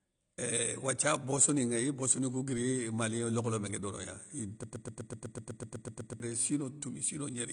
éééuuhh wathia bosso ni nŋéy bossoni kou guiri mali, nokholémé ké donogna, inta yéré sino toumi sino gnéri,